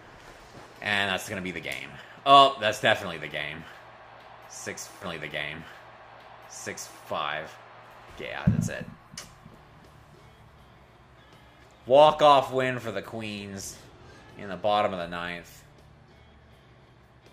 And that's going to be the game. Oh, that's definitely the game. 6-5. Yeah, that's it. Walk-off win for the Queens in the bottom of the ninth.